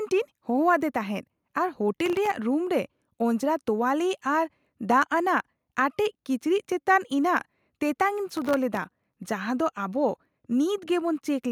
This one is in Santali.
ᱤᱧ ᱦᱚᱦᱚ ᱟᱫᱮ ᱛᱟᱦᱮᱸᱫ ᱟᱨ ᱦᱳᱴᱮᱞ ᱨᱮᱭᱟᱜ ᱨᱩᱢᱨᱮ ᱚᱸᱡᱽᱨᱟ ᱛᱳᱣᱟᱞᱤ ᱟᱨ ᱫᱟᱜ ᱟᱱᱟᱜ ᱟᱴᱮᱫ ᱠᱤᱪᱨᱤᱡ ᱪᱮᱛᱟᱱ ᱤᱧᱟᱹᱜ ᱛᱮᱛᱟᱝᱼᱤᱧ ᱥᱚᱫᱚᱨ ᱞᱮᱫᱟ ᱡᱟᱦᱟᱸ ᱫᱚ ᱟᱵᱚ ᱱᱤᱛ ᱜᱮᱵᱚᱱ ᱪᱮᱠ